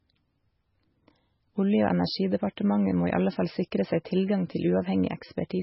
Olje- og energidepartementet må i alle fall sikre seg tilgang til uavhengig ekspertise.